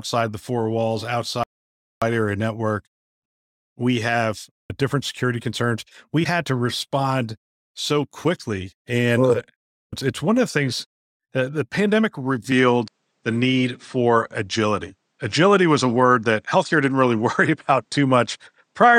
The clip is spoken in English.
outside the four walls, outside wide area network. We have different security concerns. We had to respond so quickly. And well, uh, it's, it's, one of the things uh, the pandemic revealed the need for agility. Agility was a word that healthcare didn't really worry about too much prior